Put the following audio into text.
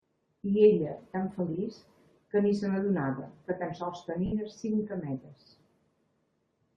I ella, tan feliç, que ni se n'adonava, que tan sols tenia cinc cametes.